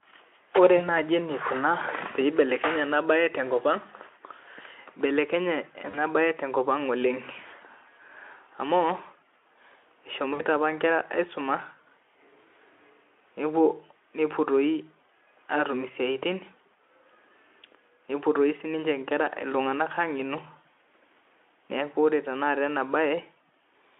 Ore naaji enikuna pee eibelekenye ena mbae tenkop ang oleng amu eshomoite ala Nkera aisuma nepuo doi atum esiatin nepuo sininche iltung'ana ang'enu neeku tenilo tanakata